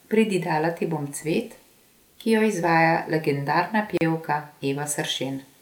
Pridi dala ti bom cvet, ki jo izvaja legendarna pevka Eva Sršen.